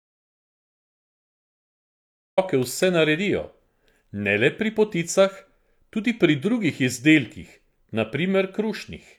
roke vse naredijo, ne le pri poticah, tudi pri drugih izdelkih, na primer krušnih.